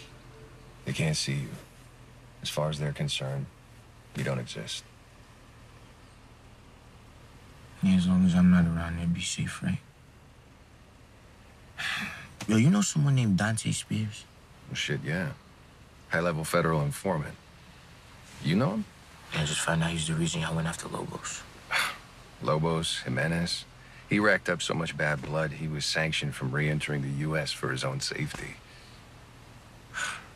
They can't see you. As far as they're concerned, you don't exist. Yeah, as long as I'm not around, they'll be safe, right? Yo, you know someone named Dante Spears? Well, shit, yeah. High-level federal informant. You know him? I just found out he's the reason I went after Lobos. Lobos, Jimenez, he racked up so much bad blood, he was sanctioned from re-entering the U.S. for his own safety.